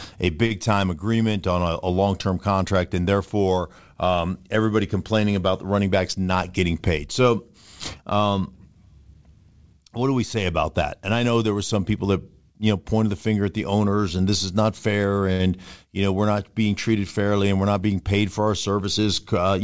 a big time agreement on a, a long term contract, and therefore um, everybody complaining about the running backs not getting paid. So, um, what do we say about that? And I know there were some people that you know pointed the finger at the owners, and this is not fair, and you know we're not being treated fairly, and we're not being paid for our services. Uh, you